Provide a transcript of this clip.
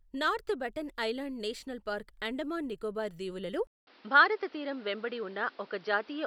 north button island national park Andaman Nicobar దీవులలో, భారత తీరం వెంబడి ఉన్న ఒక జాతీయ